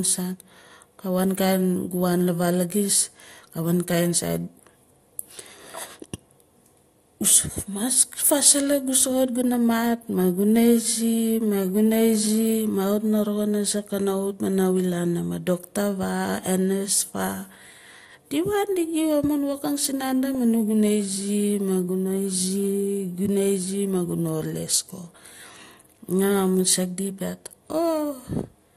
san ka wainkain gu wan la vaal a gis ka wan kain sait. Vadilik gu soxot guna maat maguna izi maguna izi ma kawit na roxin azaak kana wut kana wilan num a doctor vaar a nurse vaar di wan di giu amun woking si nandi ma nu guna izi ma guna izi ma guna les ko ma amun a saak di piat o